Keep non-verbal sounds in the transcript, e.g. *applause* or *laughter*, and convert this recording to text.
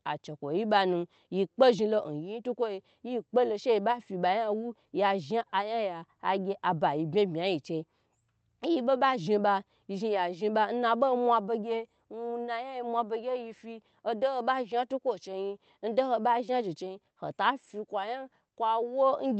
acho kwo yi banu yi kpuzhi lo nyiyin tukwoyi yi kpolo sheyi ba fiba yan wu ya sha aya ya agye aba yi bya bya yi che nyiba zhiba yi zhi ya zhiba nabo mwa bege *hesitation* nnabomwaba n naya mwa bagye odo hoba zhatukwo che yi n do ha ba zha je che yi hota fi kwa yan